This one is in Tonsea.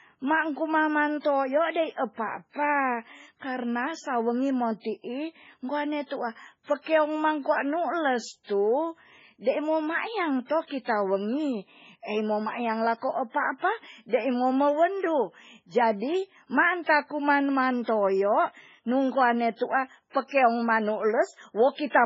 mang kumaman toyo dei epapa karna sawongi mo tii ngkoa ne tua pekoang mang koa nules tu dei mo mayang to kita wengi eimo mayang lako epapa dei mo mewendu jadi maan ta kuman man toyo nung koa ne tua pekeong ma nules wo kita